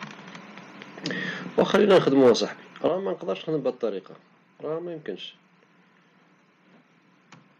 وا خلينا نخدمو اصاحبي راه منقدرش نخدم بهاد الطريقة راه ميمكنش